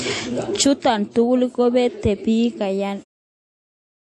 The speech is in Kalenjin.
Chuto tugul kobete bik kayanet eng pororiet